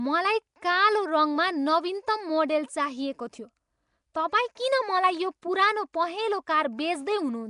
मलाई कालो रङमा नवीनतम मोडेल चाहिएको थियो। तपाईँ किन मलाई यो पुरानो पहेँलो कार बेच्दै हुनुहुन्छ?